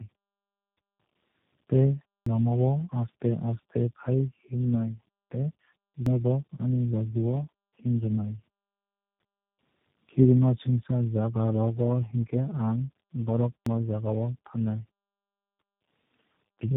Tei lamao aste aste khai himnai tei buino bo ani logi o himrwnai. Kirimasingsa jaga rogo hinkhe ang borok tongma jagao thangnai.